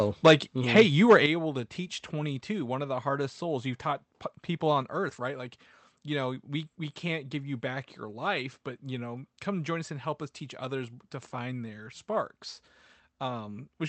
like mm-hmm. hey, you were able to teach 22, one of the hardest souls you've taught p- people on earth, right? Like, you know, we we can't give you back your life, but you know, come join us and help us teach others to find their sparks. Um, which